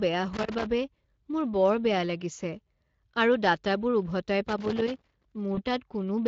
বেয়া হোৱাৰ বাবে মোৰ বৰ বেয়া লাগিছে আৰু ডাটাবোৰ উভতাই পাবলৈ মোৰ তাত কোনো